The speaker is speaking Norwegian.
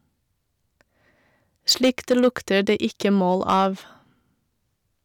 Slikt lukter det ikke mål av.